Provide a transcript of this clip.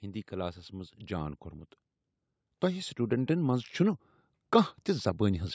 Hindi classes منز جان كوٚرمُت؟ تۄہہ سٹوڈنٹن منز چھنہٕ كانٛہہ تہِ زبٲنۍ ہنز